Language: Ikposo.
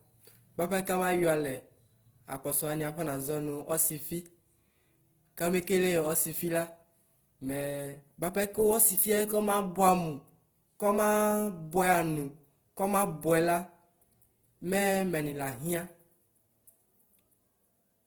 bʋapɛ kaba yɔ alɛ akpɔsɔ wanɩ afɔ naʒɔ nʋ ɔsɩfɩ kame kele ɔsɩfɩ la mɛ bʋapɛ kʋ ɔsɩfɩɛ kɔmabʋɛ amʋ kɔmabʋɛ anʋ la kɔmabʋɛ la mɛ mɛnɩ laxɩa